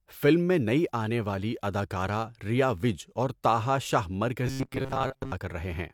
Film میں نئی آنے والی اداکارہ ریا وج اور طحہٰ شاہ مرکزی کردار ادا کر رہے ہیں۔